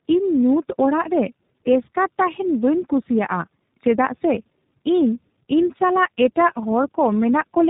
ᱤᱧ ᱧᱩᱛ ᱚᱲᱟᱜ ᱨᱮ ᱮᱥᱠᱟᱨ ᱛᱟᱦᱮᱱ ᱵᱟᱹᱧ ᱠᱩᱥᱤᱭᱟᱜᱼᱟ ᱪᱮᱫᱟᱜ ᱥᱮ ᱤᱧ ᱤᱧ ᱥᱟᱞᱟᱜ ᱮᱴᱟᱜ ᱦᱚᱲᱠᱚ ᱢᱮᱱᱟᱜ ᱠᱚ